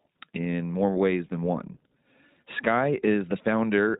in more ways than one. Skye is the founder